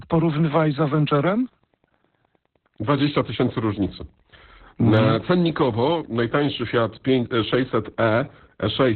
porównywaj z Avengerem? 20 tysięcy różnicy. Mm. Cennikowo najtańszy Fiat 600e, 600,